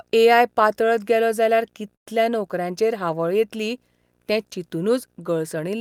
AI. पातळत गेलो जाल्यार कितल्या नोकऱ्यांचेर हावळ येतली तें चिंतूनच गळसणिल्लेवरी